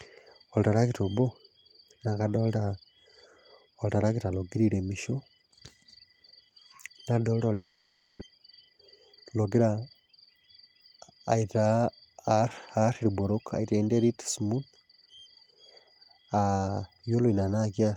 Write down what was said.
oltarakita obo, naa kadolita oltarakita ogira airemisho, nadoolta logira aitaa, aar aar iloborok, aitaa enterit smooth aa iyiolo ina naa